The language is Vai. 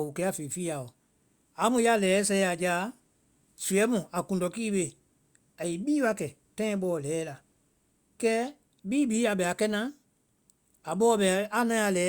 vɔwu kɛ a fii fiyaɔ. Amu ya lɛɛ sɛe a jáa, suɛ mu a kuŋndɔkii bee ai bii wa kɛ tai bɔɔ lɛɛ la, kɛ bíi bhii a bɛ kɛna, a bɔɔ bɛ a lɛɛ